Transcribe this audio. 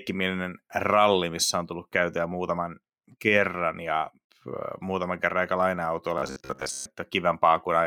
leikkimielinen ralli, missä on tullut käytyä muutaman kerran ja muutaman kerran aika laina-autolla ja sitten totesin, että kivempaa kuin